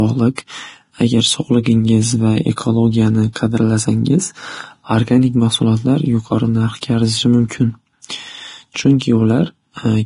bog'liq agar sog'ligingiz va ekologiyani qadrlasangiz organik mahsulotlar yuqori narxga arzishi mumkin. Chunki ular